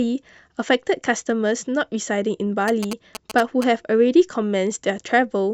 affected customers not residing in Bali but who have already commenced their travel